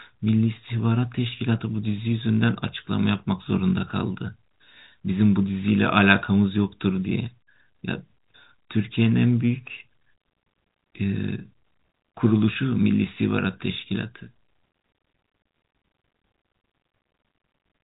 Milli İstihbarat Teşkilatı bu dizi yüzünden açıklama yapmak zorunda kaldı. Bizim bu diziyle alakamız yoktur diye. Ya Türkiye'nin en büyük e, kuruluşu Milli İstihbarat Teşkilatı.